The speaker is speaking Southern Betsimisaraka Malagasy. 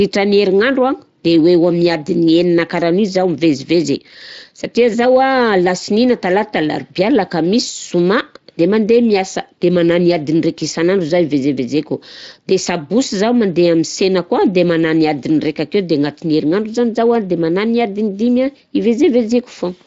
mandritrany herignandro a, de eo amin'ny adiny enina karan'io zaho mivezivezy satria zaho a alasinina, talata, larobia, lakamisy, zoma de mande miasa de mahalany adiny raika isanandro zah ivezivezeko de sabosy zaho mande ami sena koa de mahalany amin'ny adiny raika akeo, a agnatin'ny herignandro zany zaho a de manan adiny dimy an ivezevezeko foana.